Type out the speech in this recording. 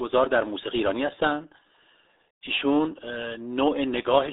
در موسیقی ایرانی هستند ایشون نوع نگاهشون